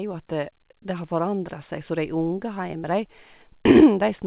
jo at det har forandra seg, så de unge heime, de de